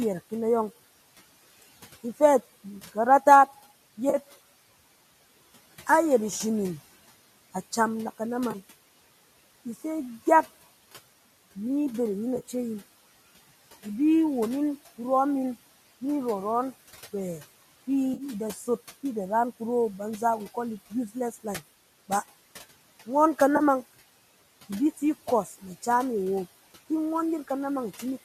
yɛrɛk yin ayɔng. Ifɛ i-karataat yet, ayɛt ishim 'in, acam na kanamang, i se gyat ni bereng yin ace yin. I bi won yin kurɔm yin, ni rɔrɔ yin kpɛ fi i da sot, fi i da ra yin kuro banza, we call it useless life bà. Ngɔn kanamang, i bi tsi kɔs na cam e awo. Ki ngɔn yet kanamang, i tsi ni